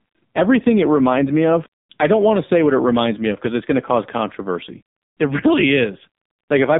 everything it reminds me of, I don't want to say what it reminds me of because it's going to cause controversy. It really is. Like if I